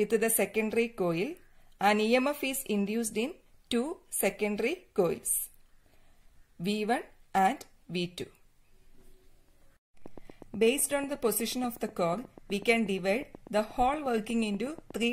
with the secondary coil and EMF is induced in two secondary coils, V1 and V2. Based on the position of the core, we can divide the whole working into three